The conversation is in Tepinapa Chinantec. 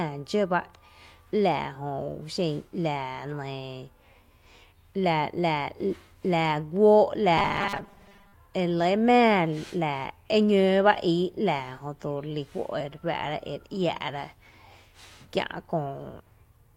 dxǿ ba ‘laa jö la ku xen ‘laa nɇɇ ‘laa ‘laa ‘laa guóo’ ‘laa ere lɇ ´mⱥⱥ ‘laa, e ñǿ ba íi ‘laa jötu relí juó ere iⱥⱥ’ra kia’ köö